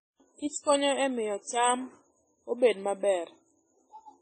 Kich konyo e miyo cham obed maber.